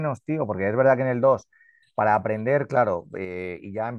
menos, tío, porque es verdad que en el 2 para aprender, claro, eh, y ya